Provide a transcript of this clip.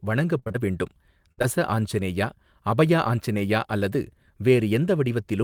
வணங்கப்பட வேண்டும், தஸ ஆஞ்சநேயா, அபயா ஆஞ்சநேயா அல்லது வேறு எந்த வடிவத்திலும்